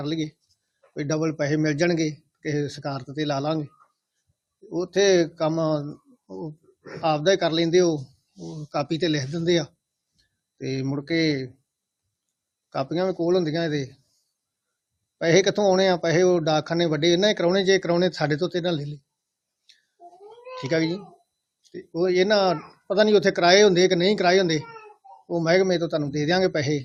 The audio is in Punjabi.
ਲਈਏ ਵੀ ਡਬਲ ਪੈਸੇ ਮਿਲ ਜਾਣਗੇ ਕਿਸੇ ਸਕਾਰਤ ਤੇ ਲਾ ਲਾਂਗੇ ਉੱਥੇ ਕੰਮ ਆਪਦਾ ਹੀ ਕਰ ਲੈਂਦੇ ਉਹ ਉਹ ਕਾਪੀ ਤੇ ਲਿਖ ਦਿੰਦੇ ਆ ਤੇ ਮੁੜ ਕੇ ਕਾਪੀਆਂ ਵੀ ਕੋਲ ਹੁੰਦੀਆਂ ਇਹਦੇ ਪੈਸੇ ਕਿੱਥੋਂ ਆਉਣੇ ਆ ਪੈਸੇ ਉਹ ਡਾਕਖਾਨੇ ਵੱਡੇ ਇਹਨਾਂ ਹੀ ਕਰਾਉਣੇ ਜੇ ਕਰਾਉਣੇ ਸਾਡੇ ਤੋਂ ਤੇ ਨਾ ਲੈ ਲੈ ਠੀਕ ਆ ਜੀ ਤੇ ਉਹ ਇਹਨਾਂ ਪਤਾ ਨਹੀਂ ਉੱਥੇ ਕਿਰਾਏ ਹੁੰਦੇ ਕਿ ਨਹੀਂ ਕਿਰਾਏ ਹੁੰਦੇ ਉਹ ਮਹਿਕਮੇ ਤੋਂ ਤੁਹਾਨੂੰ ਦੇ ਦਿਆਂਗੇ ਪੈਸੇ